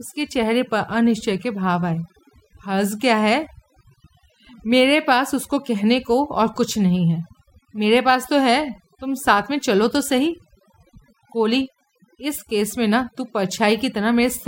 उसके चेहरे पर अनिश्चय के भाव आए हर्ज क्या है मेरे पास उसको कहने को और कुछ नहीं है मेरे पास तो है तुम साथ में चलो तो सही कोली इस केस में ना तू परछाई की तरह मेरे साथ